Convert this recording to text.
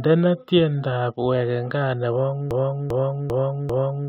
Indene tyendab wegen gaa nebo